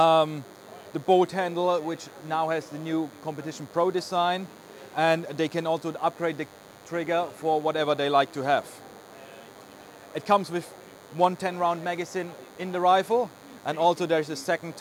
um, the bolt handle, which now has the new Competition Pro design, and they can also upgrade the trigger for whatever they like to have. It comes with one 10 round magazine in the rifle, and also there's a second